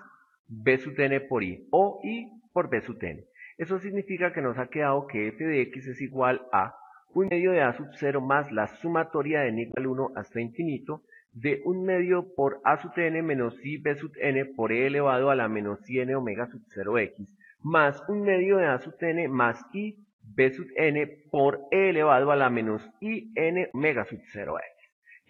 b sub n por i, o i por b sub n. Eso significa que nos ha quedado que f de x es igual a un medio de a sub 0 más la sumatoria de n igual 1 hasta infinito de un medio por a sub n menos i b sub n por e elevado a la menos i n omega sub 0x más un medio de a sub n más i b sub n por e elevado a la menos i n omega sub 0x.